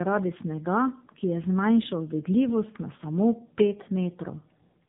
zaradi snega, ki je zmanjšal vidljivost na samo pet metrov.